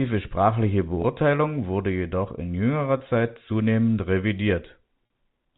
sprachliche Beurteilung wurde jedoch in jüngerer Zeit zunehmend revidiert.